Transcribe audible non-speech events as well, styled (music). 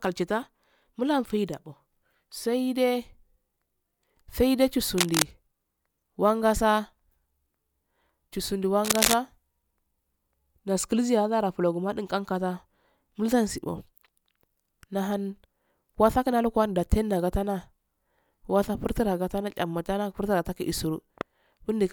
akachita mikanfaidabbo saide saide ohusundii wangasa chusundi wangalaa nakiisiya gal o fulogu uadin gankaza mulsansibbo (hesitation) nahun walaku landten ndaga tana wase furunagaisum fundikan